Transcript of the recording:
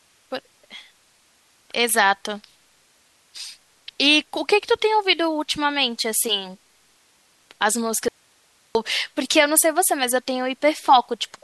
Por- Exato. E o que que tu tem ouvido ultimamente, assim? As músicas ouve. Porque eu não sei você, mas eu tenho hiperfoco. Tipo,